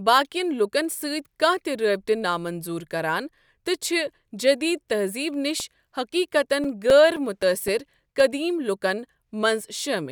باقِین لوٗکن سٕتۍ كانٛہہ تہِ رٲبطہٕ نامنظوٗر کران تہٕ چھ جٔدیٖد تہزیٖب نِش حٔقیٖقتَن غٲر متٲثِر قٔدیٖم لوٗکن منٛز شٲمِل